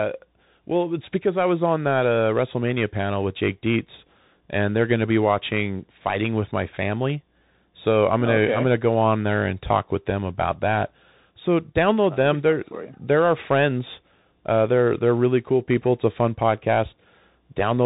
Well, it's because I was on that uh, WrestleMania panel with Jake Dietz, and they're going to be watching Fighting with My Family. So I'm gonna okay. I'm gonna go on there and talk with them about that. So download them. They're they're our friends. Uh, they're they're really cool people. It's a fun podcast. Download